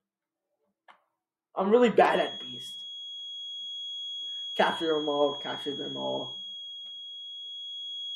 I'm really bad at beast. Capture them all. Capture them all.